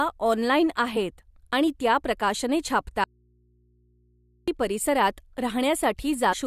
online आहेत आणि त्या प्रकाशने छापतात परिसरात राहण्यासाठी जागा